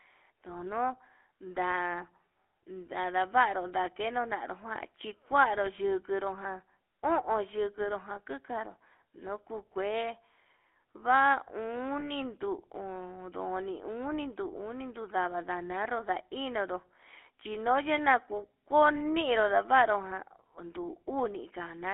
ndono ndada vanró ndakenuu njunu nan, chikuaru kuyunrujan o'on yuku rujan nukaru nuu kuu kue vauni nduni nduu oni oni nduu oni ndu ndava nananró nainonró, chinochi ndakuvino ndavanro jan nduu uni no